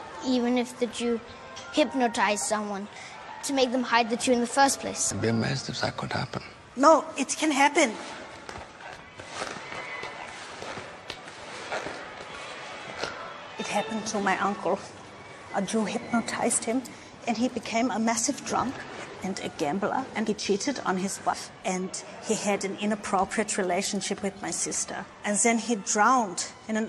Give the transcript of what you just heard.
Even if the Jew hypnotized someone to make them hide the Jew in the first place. I'd be amazed if that could happen. No, it can happen. It happened to my uncle. A Jew hypnotized him, and he became a massive drunk and a gambler. And he cheated on his wife and he had an inappropriate relationship with my sister. And then he drowned in an